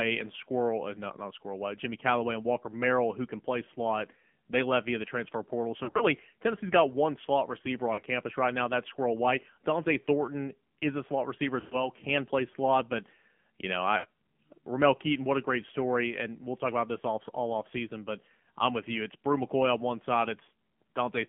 and Squirrel, uh, not not Squirrel, what? Jimmy Calloway and Walker Merrill, who can play slot. They left via the transfer portal. So really, Tennessee's got one slot receiver on campus right now. That's Squirrel White. Dont'e Thornton is a slot receiver as well, can play slot, but you know, I Ramel Keyton, what a great story, and we'll talk about this off all off season. But I'm with you. It's Bru McCoy on one side, it's Dont'e